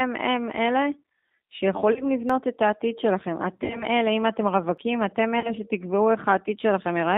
הם אלה שיכולים לבנות את העתיד שלכם. אתם אלה, אם אתם רווקים, אתם אלה שתקבעו איך העתיד שלכם ייראה.